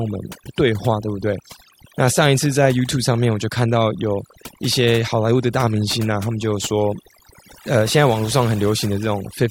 我们对话，对不对？那上一次在 YouTube 上面，我就看到有一些好莱坞的大明星呢，他们就说，呃，现在网络上很流行的这种